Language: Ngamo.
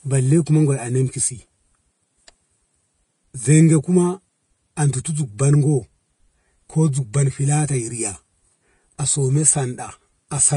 balle kuma gor a nem ki si zemge kuma an toutu bango ko zugban filatan riya a some sanɗa a